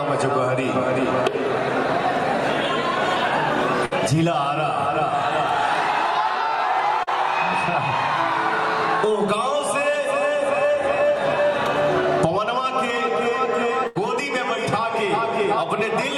झीला आरा तो गांव से पवनवा के गोदी में बैठा के अपने दिल